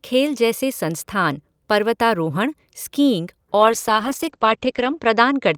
खेल जैसे संस्थान पर्वतारोहण, स्कीइंग और साहसिक पाठ्यक्रम प्रदान